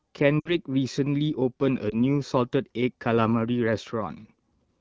Kendrick recently opened a new Salted Egg Calamari restaurant